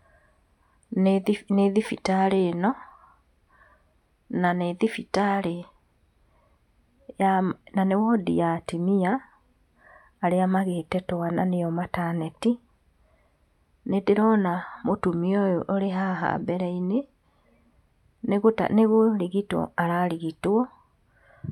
nĩ thibitarĩ ĩno. Na nĩ thibitarĩ, na nĩ ward ya atumia arĩa magĩte twana nĩyo maternity, nĩndĩrona mũtumia ũyũ ũrĩ haha mbere inĩ, nĩkũrigitwo ararigitwo